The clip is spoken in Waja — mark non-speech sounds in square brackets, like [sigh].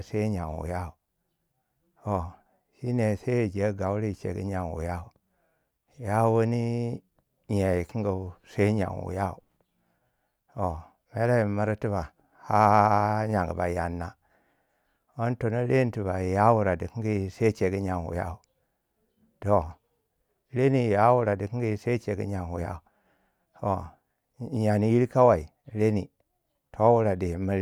sai nyen wiyau. toh shinne sai je gauri chegu nyen wiyau ya wani nyen dikingu sai nyen wiyau. Toh mere yi miri tuba har yan ba yanna don tono ren tiba [hesitation] ya wuri dikingi. sai chegu nyen wiyau. toh reni ya wuri di kingi sai chegu nyen wiyau toh nyen iri kawai reni. toh wuri du [hesitation] miri